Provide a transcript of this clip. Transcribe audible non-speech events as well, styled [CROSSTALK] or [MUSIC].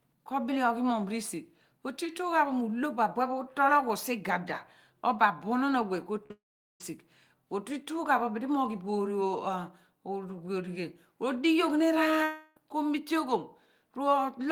ko bile oghi mom risigh otu iitugha pho mu lo bo abue pho mutologhu sigada obo abunon awe ko tue risigh otu iitugha pho abdi mo ghi [HESITATION] orighel ro dighi yoghni raar ko mite ghiom ro